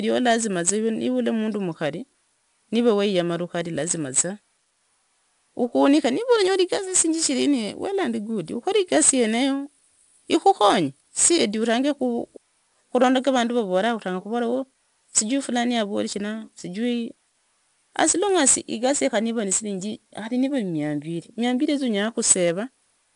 viveo ive mundu mukari weyama lukari, niva unyoli igasi khari ya shiringi shirini well and good ukhore igasi yeneyo ikhukhonye, si ati urange khuronda ga vandu vavollaa ati ooh sijui fulani avori shina, sijui as long as igasi yeniyi niyashiringi khari nira ni miambili, miambili yezo unyala khuseva